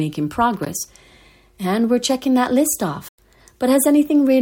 making progress, and we're checking that list off. But has anything really